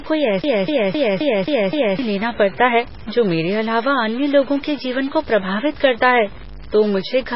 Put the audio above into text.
कोई ऐसा लेना पड़ता है जो मेरे अलावा अन्य लोगों के जीवन को प्रभावित करता है तो मुझे